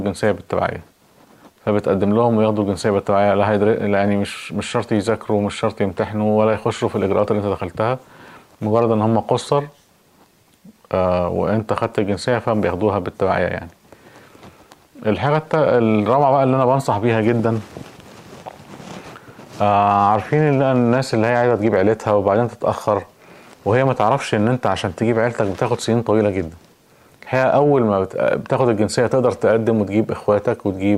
الجنسية بالتبعية فبتقدم لهم وياخدوا الجنسية بالتبعية لا هيدر... يعني مش مش شرط يذاكروا مش شرط يمتحنوا ولا يخشوا في الإجراءات اللي أنت دخلتها مجرد إن هم قصر آه وأنت خدت الجنسية فهم بياخدوها بالتبعية يعني الحاجة الرابعة بقى اللي أنا بنصح بيها جدا آه عارفين الناس اللي هي عايزة تجيب عيلتها وبعدين تتأخر وهي ما تعرفش ان انت عشان تجيب عيلتك بتاخد سنين طويله جدا هي اول ما بتاخد الجنسيه تقدر تقدم وتجيب اخواتك وتجيب